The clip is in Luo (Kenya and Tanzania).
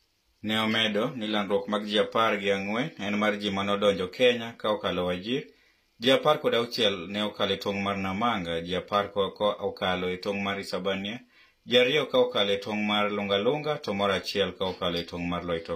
ne omedo ni landruok mag ji apar gi ang'wen en mar ji maneodonjo Kenya ka okalo Wajir, ji aper kod auchiel ka okalo e tong' mar Namanga, ji apar ka okalo e tong' mar Isebania, ji ariyo ka okalo e tong' mar lunga lunga to moro achiel ka okalo e tong' mar